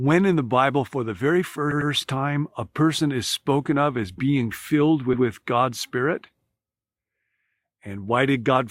when in the Bible, for the very first time, a person is spoken of as being filled with God's Spirit? And why did God